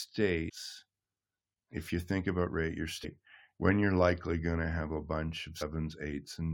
states, if you think about rate your state, when you're likely going to have a bunch of sevens, eights, and